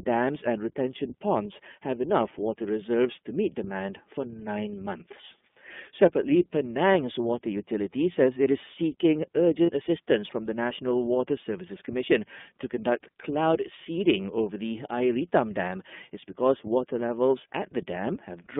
dams and retention ponds have enough water reserves to meet demand for nine months. Separately, Penang's water utility says it is seeking urgent assistance from the National Water Services Commission to conduct cloud seeding over the Air Itam Dam. It's because water levels at the dam have